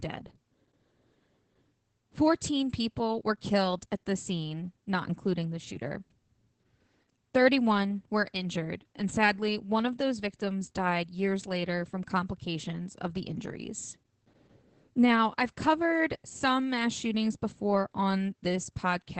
dead. 14 people were killed at the scene, not including the shooter. 31 were injured, and sadly, one of those victims died years later from complications of the injuries. Now, I've covered some mass shootings before on this podcast,